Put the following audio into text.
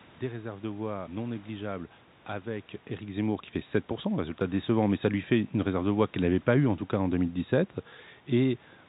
des réserves de voix non négligeables avec Éric Zemmour qui fait 7%, résultat décevant, mais ça lui fait une réserve de voix qu'elle n'avait pas eue en tout cas en 2017. Et